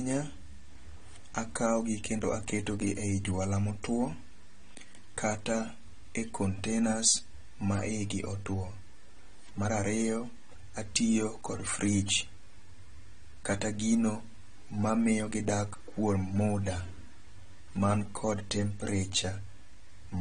akawogi kendo aketogi ei jwala motwo, kata e containers ma igi otwo, mar ariyo atiyo kod fridge kata gino ma miyo gidak kuom muda man kod temperature